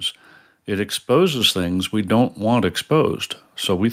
It exposes things we don't want exposed, so we